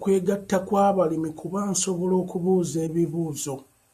kwegatta kw'abalimi kuba nsobola okubuuza ebibuuzo.